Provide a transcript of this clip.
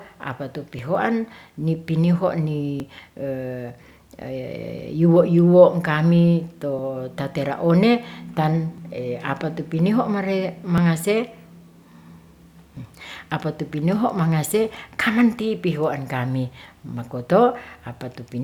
apatu pihoan ni piniho ni yuwo' yuwo' ngikami to ta tera one tan apatu piniho mare mangase, apatu piniho mangase kamen ti pihoan kami makoto apatu